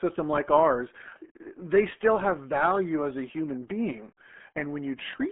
system like ours, they still have value as a human being. And when you treat